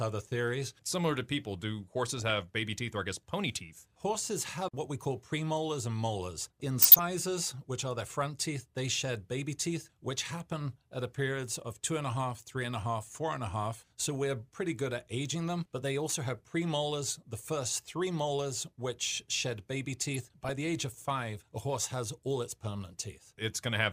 other theories. Similar to people, do horses have baby teeth or, I guess, pony teeth? Horses have what we call premolars and molars. Incisors, which are their front teeth, they shed baby teeth, which happen at periods of two and a half, three and a half, four and a half. So we're pretty good at aging them, but they also have premolars, the first three molars, which shed baby teeth. By the age of five, a horse has all its permanent teeth. It's going to have